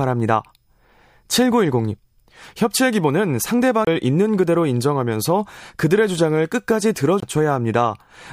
바랍니다. 7910님. 협치의 기본은 상대방의 존재를 있는 그대로 인정하면서 그들의 주장을 끝까지 들어주는 갖춰야 합니다.